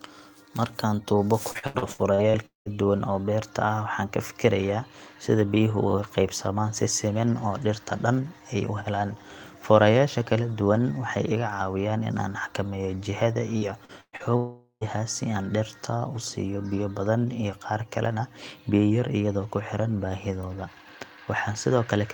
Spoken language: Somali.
Markaan tuubo ku xidho furayaal kala duwan oo beerta ah, waxaan ka fikirayaa sida biyuhu ugu qaybsamaan si siman oo dhirta dhan ay u helaan. Furayaasha kala duwan waxay iga caawiyaan in aan xakameeyo jihada iyo xoogga biyaha si aan dhirta qaar u siiyo biyo badan iyo qaar kalena biyo yar iyadoo ku xiran baahidooda. Waxaan sidoo kale ka